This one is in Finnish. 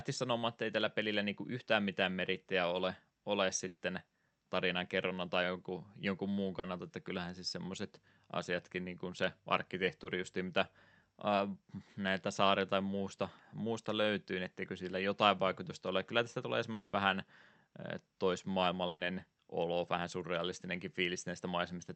lähti sanomaan, että ei tällä pelillä niinku yhtään mitään merittäjä ole, ole sitten tarinan kerronnan tai jonkun, jonkun muun kannalta, että kyllähän siis semmoiset asiatkin, niin kuin se arkkitehtuuri just, mitä ää, näitä saarilta tai muusta, muusta löytyy, niin etteikö sillä jotain vaikutusta ole. Kyllä tästä tulee semmoinen vähän toismaailmallinen olo, vähän surrealistinenkin fiilis näistä maisemista,